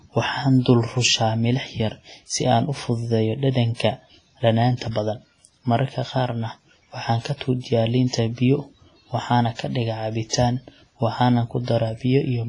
waxaan ku dul rushaa milix yar si uu u fududeeyo dhadhanka dhanaanta badan. Mararka qaarna, waxaan ka tuujiyaa liinta biyo, waxana ka dhigaa cabitaan, waxaana ku daraa biyo iyo